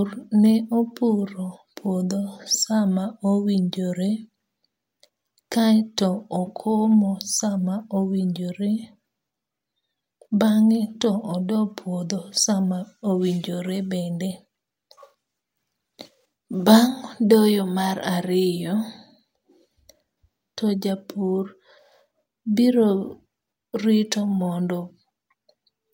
ne opuro puodho sama owinjore kaeto okomo sama owinjore. Bang'e to odo puodho sama owinjore bende. Bang' doyo mar ariyo, to japur biro rito mondo